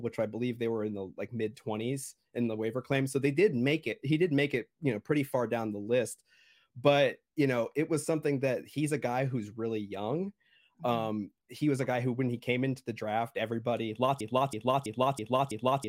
which I believe they were in the like mid twenties in the waiver claim. So they did make it. He did make it, you know, pretty far down the list, but you know, it was something that he's a guy who's really young. Mm-hmm. Um, he was a guy who, when he came into the draft, everybody, lots